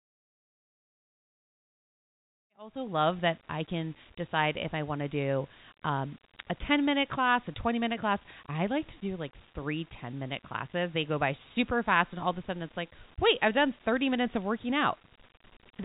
Those HIIT classes are a challenge, but I also love that I can decide if I want to do um, a 10 minute class, a 20 minute class. I like to do like three 10 minute classes. They go by super fast, and all of a sudden it's like, wait, I've done 30 minutes of working out.